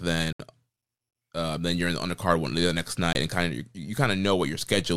then um, then you're in the undercard one the next night, and kind of you, you kind of know what your schedule